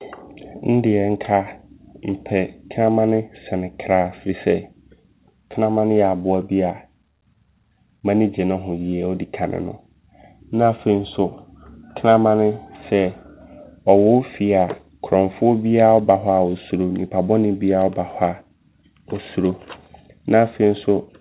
Ndeɛ nka mpɛ kramane sene kra firi sɛ, kramane yɛ aboa bia m'ani gye ne ho yie odikane no. Na afei nso kramane sɛ ɔwɔ wo fie a, korɔmfoɔ biaa ɔɔba hɔ a ɔsuro. Nnipa bɔnee biaa ɔɔba hɔ a ɔsuro. Na afei nso